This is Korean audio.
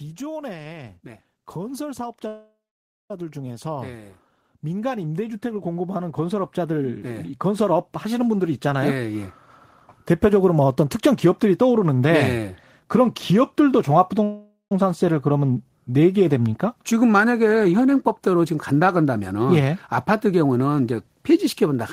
기존에 네. 건설 사업자들 중에서 네. 민간 임대주택을 공급하는 건설업자들 네. 건설업 하시는 분들이 있잖아요. 예, 예. 대표적으로 뭐 어떤 특정 기업들이 떠오르는데 네. 그런 기업들도 종합부동산세를 그러면 4개 됩니까? 지금 만약에 현행법대로 지금 간다 건다면은 예. 아파트 경우는 이제 폐지시켜 본다